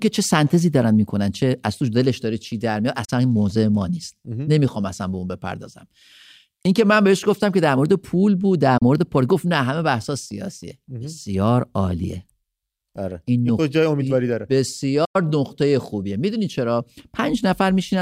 چه سنتزی دارن میکنن چه از توش دلش داره چی در میاد اصلا این موضع ما نیست نمیخوام اصلا به اون بپردازم اینکه من بهش گفتم که در مورد پول بود در مورد پول گفت نه همه بحثا سیاسیه بسیار عالیه آره. این نقطه جای امیدواری داره بسیار نقطه خوبیه میدونی چرا پنج نفر میشینن